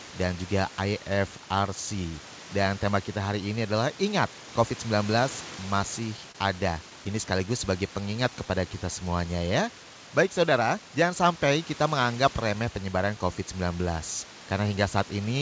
dan juga IFRC. Dan tema kita hari ini adalah ingat COVID-19 masih ada. Ini sekaligus sebagai pengingat kepada kita semuanya ya. Baik saudara, jangan sampai kita menganggap remeh penyebaran COVID-19. Karena hingga saat ini